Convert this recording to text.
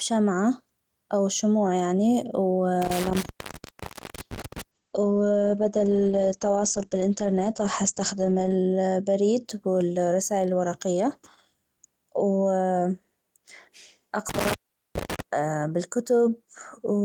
بشمعة او شموع يعني او وبدل التواصل بالإنترنت غاح استخدم البريد والرسائل الورقية واقضي بالكتب